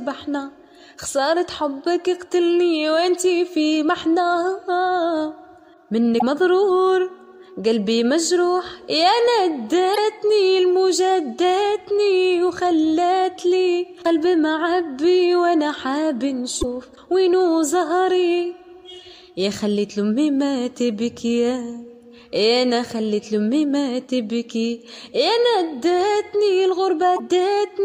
ربحنا خسارة حبك قتلني وانتي في محنة منك مضرور قلبي مجروح يا ندتني المجدتني وخلتلي قلب معبي وانا حاب نشوف وينو زهري يا خليت لامي ما تبكي يا انا خليت لامي ما تبكي يا نداتني الغربة ادتني